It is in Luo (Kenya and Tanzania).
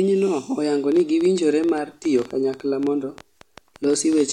Pinyno oyango ni giwinjore mar tiyo kanyakla mondo losi weche